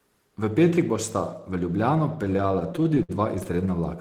V petek bosta v Ljubljano peljala tudi dva izredna vlaka.